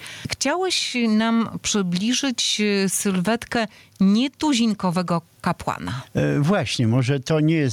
Chciałeś nam przybliżyć sylwetkę nietuzinkowego kapłana. Właśnie, może to nie jest